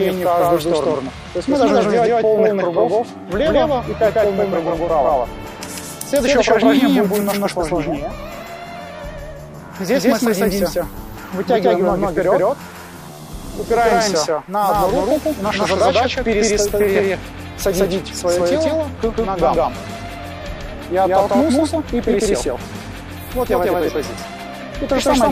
в каждую сторону. То есть мы должны сделать полных кругов влево и 5 полных кругов вправо. Следующее упражнение будет немножко сложнее. Здесь мы садимся, вытягиваем ноги вперед, упираемся на одну руку. И наша задача пересадить свое тело к ногам. Я оттолкнулся и пересел. Вот я в этой позиции. И то же